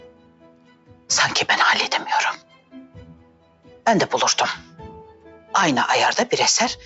Sanki ben halledemiyorum. Ben de bulurdum. Aynı ayarda bir eser